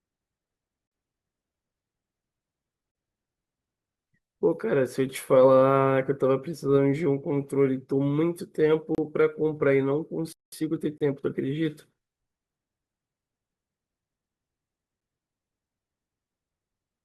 Pô, cara, se eu te falar que eu tava precisando de um controle, tô muito tempo pra comprar e não consigo ter tempo, tu acredita?